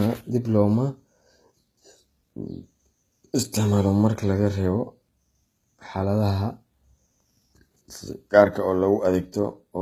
dib looma isticmaalo marka laga reebo xaaladaha gaarka oo loogu adeegto soo